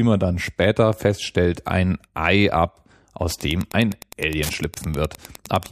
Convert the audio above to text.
man dann später feststellt, ein Ei ab, aus dem ein Alien schlüpfen wird. Ab